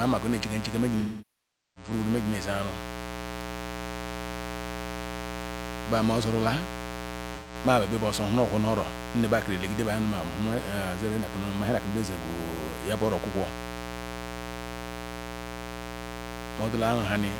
mai makone jike naak aru mo zurula ma yz ba ozor o buhornu oro mr kur legide ba aye, a bezazh ya bu oro kwukwo mo dala lere